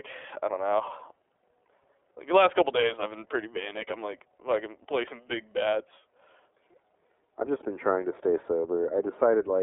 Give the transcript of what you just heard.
I don't know. Like the last couple days, I've been pretty manic. I'm like, I play placing big bats. I've just been trying to stay sober. I decided like